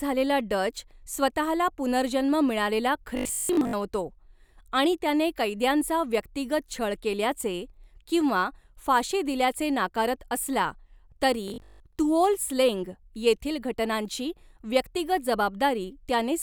झालेला डच स्वतहाला पुनर्जन्म मिळालेला ख्रिस्ती म्हणवतो आणि त्याने कैद्यांचा व्यक्तिगत छळ केल्याचे, किंवा फाशी दिल्याचे नाकारत असला, तरी तुओल स्लेंग येथील घटनांची व्यक्तिगत जबाबदारी त्याने